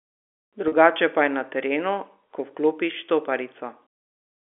Drugače pa je na terenu, ko vklopi štoparico.